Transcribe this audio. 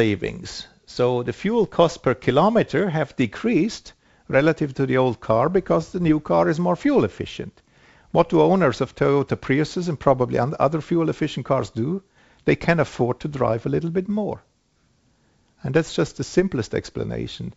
savings. So The fuel cost per kilometer have decreased relative to the old car because the new car is more fuel efficient. What do owners of Toyota Priuses and probably other fuel-efficient cars do? They can afford to drive a little bit more. and That's just the simplest explanation